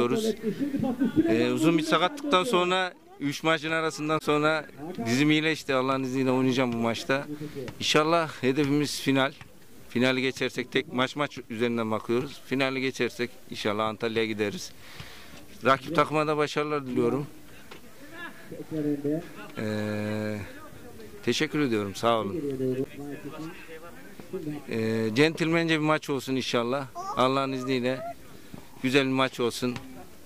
ediyoruz. Ee, uzun bir sakatlıktan sonra 3 maçın arasından sonra dizim iyileşti. Allah'ın izniyle oynayacağım bu maçta. İnşallah hedefimiz final. Finali geçersek tek maç maç üzerinden bakıyoruz. Finali geçersek inşallah Antalya'ya gideriz. Rakip takıma da başarılar diliyorum. Ee, teşekkür ediyorum. Sağ olun. E, centilmence bir maç olsun inşallah. Allah'ın izniyle güzel bir maç olsun.